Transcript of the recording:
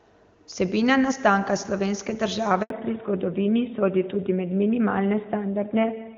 Vsebina nastanka slovenske države pri zgodovini sodi tudi med minimalne standarde